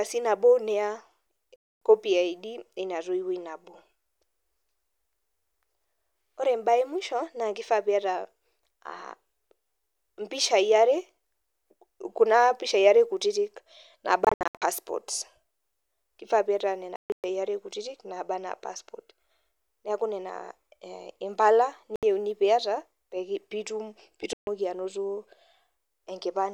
sii nabo niyaaa kopii ina nabooo koreee ebae emushoo kifaaa piii yata mpishai are kutitik niaku nena mbaaa nifaaa piyata piiya enkipande